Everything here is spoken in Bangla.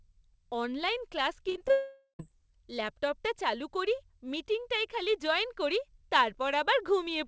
অনলাইন ক্লাস কিন্তু ল্যাপটপটা চালু করি, মিটিংটায় খালি জয়েন করি, তারপর আবার ঘুমিয়ে